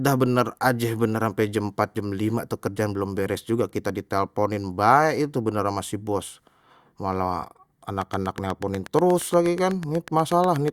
dah bener aje bener ampe jam empat jam lima tu kerjaan belum beres juga kita ditelponin bae itu bener ama si bos, malah anak-anak nelponin terus lagi kan masalah nih